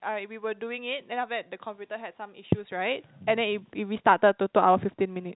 uh we were doing it then after that the computer had some issues right and then it it restarted to two hour fifteen minutes